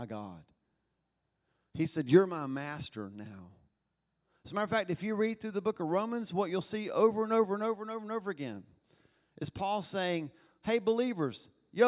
God. He said, You're my master now. As a matter of fact, if you read through the book of Romans, what you'll see over and over and over and over and over again is Paul saying, Hey, believers,